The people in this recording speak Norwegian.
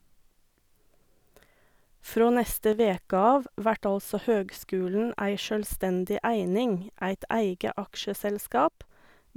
Frå neste veke av vert altså høgskulen ei sjølvstendig eining, eit eige aksjeselskap